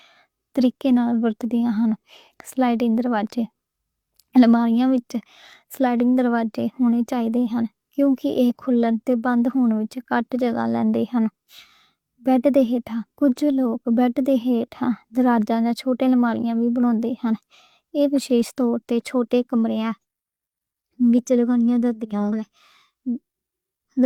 طریقے نال ورت دیندیاں ہن۔ سلائڈنگ دروازے الماریاں وچ سلائڈنگ دروازے ہونے چاہیدے ہن۔ کیونکہ ایہہ کھلن تے بند ہون وچ گھٹ جگہ لیندے ہن۔ بیڈ دے ہیٹھاں تاں کچھ لوک بیڈ دے ہیٹھاں ذرا جا چھوٹے الماریاں وی بناؤندے ہن۔ ایہہ وشیش طور تے چھوٹے کمرے وچ لوکاں نیں